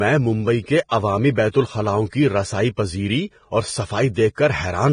میں ممبئی کے عوامی بیت الخلاؤں کی رسائی پذیری اور صفائی دیکھ کر حیران